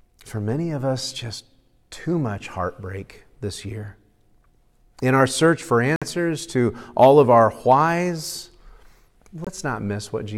for many of us, just too much heartbreak this year. In our search for answers to all of our whys, let's not miss what